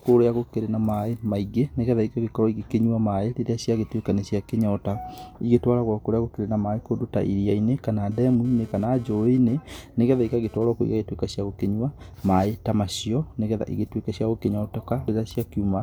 kũrĩa gũkĩrĩ maaĩ maingĩ nĩ getha igagĩkorwo ikĩnyua maaĩ rĩrĩaciagĩtuĩka nĩ ciakĩnyota. Igĩtwaragwo kũrĩa gũkĩrĩ na maaĩ ta kũndũ iria-inĩ kana ndemu-inĩ kana njũĩ-inĩ. Nĩ getha igagĩtwarwo kũu igagĩtuĩka ciagũkinyua maaĩ ta macio. Nĩ getha igĩtuĩke ciagũkĩnyotoka rĩrĩa ciakiuma